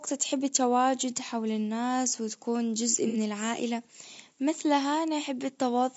تحبي تواجدي حول الناس وتكون جزء من العائلة. مثلها انا احب التواصل